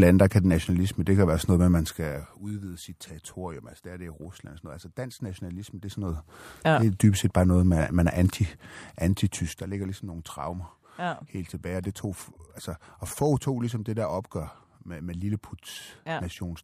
lande, der kan nationalisme, det kan være sådan noget med, at man skal udvide sit territorium. Altså der er det i Rusland og sådan noget. Altså dansk nationalisme, det er sådan noget, ja. det er dybest set bare noget, man, man er anti, anti-tysk. Der ligger ligesom nogle traumer ja. helt tilbage. Og det tog, altså, og få tog ligesom det der opgør med, med Lilleputs ja.